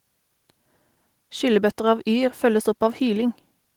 Skyllebøtter av yr følges opp av hyling.